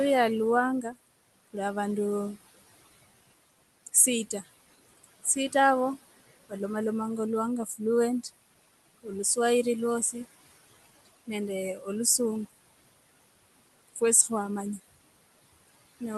luwanga khuli abandu sita, sita abo balomalomanga oluwanga fluent, oluswayiri lwosi nende olusunga fwesi khwamanya. Naa